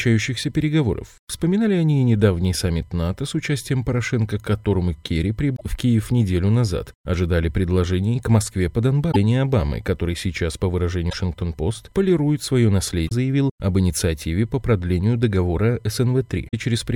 намечающихся переговоров. Вспоминали они и недавний саммит НАТО с участием Порошенко, к которому Керри прибыл в Киев неделю назад, ожидали предложений к Москве по Донбассу. заявление Обамы, который сейчас, по выражению Вашингтон Пост, полирует свое наследие заявил об инициативе по продлению договора СНВ-3. через